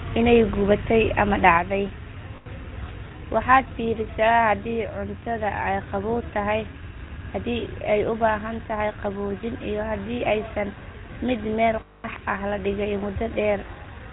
inay gubatay ama dhacday. Waxaad fiirisaa haddii cuntada ay qabow tahay haddii ay u baahan tahay qaboojin iyo haddii aysan ahayn mid meel qorrax ah la dhigay muddo dheer.